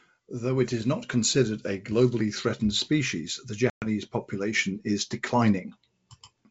Though it is not considered a globally threatened species, the Japanese population is declining.